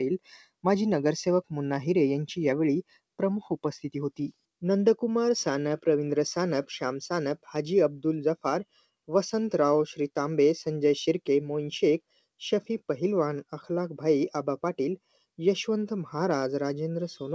माजी नगरसेवक मुन्ना हिरे यांची यावेळी प्रमुख उपस्थिती होती नंदकुमार सानप रवींद्र सानप श्याम सानप हाजी अब्दुल जफार वसंतराव तांबे संजय शिर्के मोईन शेख शफी पहिलवान भाई आबा पाटील यशवंत महाराज राजेंद्र सोनवणे